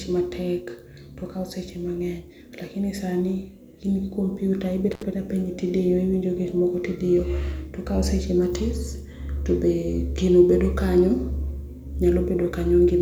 matek to okao seche mang'eny lakini sani in gi kompyuta ibet abeta piny to idiyo iwinyo gik moko to idiyo to okawo seche matis to gi ni bedo kanyo, nyalo bedo kanyo ngima